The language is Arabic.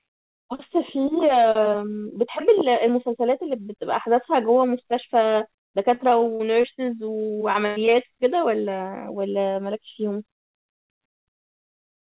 بص في آم، بتحب ال- المسلسلات اللي بتبقى احداثها جوه مستشفى دكاترة ونيرسز وعمليات وكده ولا ولا مالكش فيهم